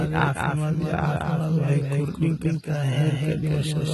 adeeg caafimaad iyo caafimaad waxay kordhin kartaa heerka dhimashada